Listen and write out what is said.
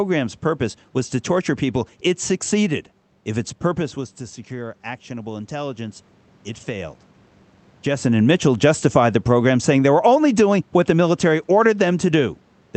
program's purpose was to torture people, it succeeded. If its purpose was to secure actionable intelligence, it failed. Jessen and Mitchell justified the program, saying they were only doing what the military ordered them to do.